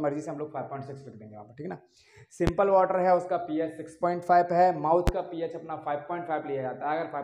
मर्जी से हम लोग 5.6 लिख देंगे वहाँ पर ठीक ना सिंपल वाटर है उसका पीएच 6.5 है माउथ का पीएच अपना 5.5 लिया जाता है अगर